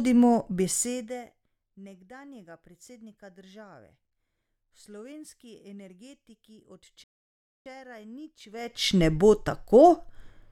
besede nekdanjega predsednika države, v slovenski energetiki od včeraj nič več ne bo tako,